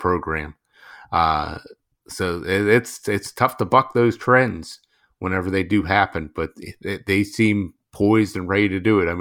program. Uh, so it, it's it's tough to buck those trends whenever they do happen, but it, they seem poised and ready to do it. I